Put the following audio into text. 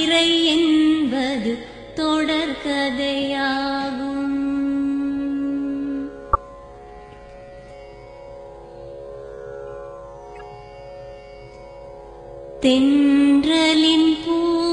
என்பது கதையாகும் தென்றலின்